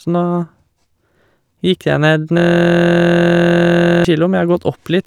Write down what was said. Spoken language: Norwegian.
Så nå gikk jeg ned kilo men jeg har gått opp litt